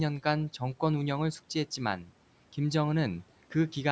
13년간 정권 운영을 숙지했지만 김정은은 그 기간이